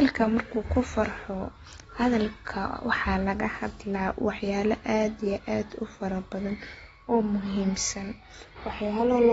hadhalka marku ku farxo, hadhalka waxaa laga hadla wax yala aad iyo aad u fara badhan oo muhiim san, waxyalo